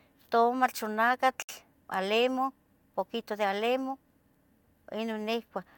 xonacatl, alemoh poquito de alemoh inon nicuah.